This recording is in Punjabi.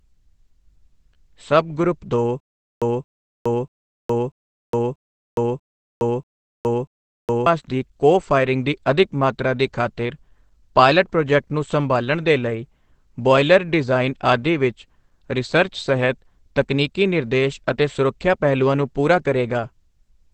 ਸਬ ਗਰੁੱਪ ਦੋ, ਬਾਯੋਮਾਸ ਦੀ ਕੋ ਫਾਇਰਿੰਗ ਦੀ ਅਧਿਕ ਮਾਤਰਾ ਦੀ ਖਾਤਰ, ਪਾਇਲਟ ਪ੍ਰੋਜੈਕਟ ਨੂੰ ਸੰਭਾਲਣ ਦੇ ਲਈ, ਬੌਏਲਰ ਡਿਜ਼ਾਈਨ ਆਦਿ ਵਿੱਚ ਰਿਸਰਚ ਸਹਿਤ ਤਕਨੀਕੀ ਨਿਰਦੇਸ਼ ਅਤੇ ਸੁਰੱਖਿਆ ਪਹਿਲੂਆਂ ਨੂੰ ਪੂਰਾ ਕਰੇਗਾ।